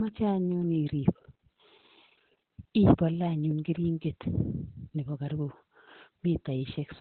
imoche anyun irip ibolee anyun keringet nebo karibu mitaishek